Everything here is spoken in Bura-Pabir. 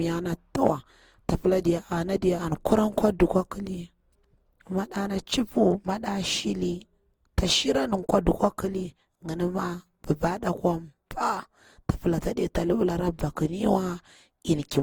mayana tuwa, ta pila diya ana diya an kura kw duku a kili maɗana tchippu maɗa shili, ta shini an kwa duku aƙili, ngini ma babaɗa kwa paa, ta pila to ɗeta libila ra palani wa, in ki